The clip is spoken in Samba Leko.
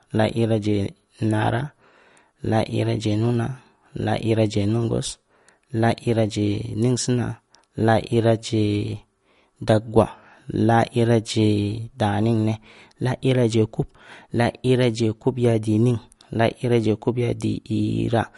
laa iiraa je naraa, laa iiraa je nunaa, laa iiraa je nungwas, laa iiraa je ninsinaa, laa iiraa je dagwaa, laa iiraa je daningni, laa iiraa je kub, laa iiraa je kub ya di ning, laa iiraa je kub ya di iiraa,